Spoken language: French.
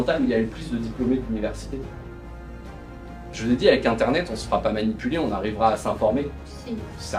où il y avait le plus de diplômés d'université. Je vous ai dit, avec Internet, on ne se fera pas manipuler, on arrivera à s'informer. Sérieux,